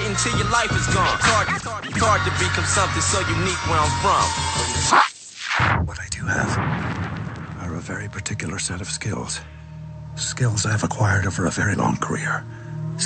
till your life is gone. It's hard, it's hard, it's hard to become something so unique where I'm from. What I do have are a very particular set of skills. Skills I've acquired over a very long career.